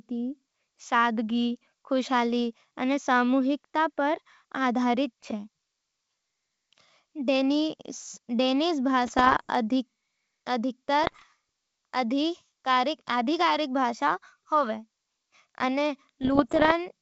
सादगी, खुशहाली अने सामूहिकता पर आधारित छे। डेनिश भाषा आधिकारिक होवे, अने लूथरन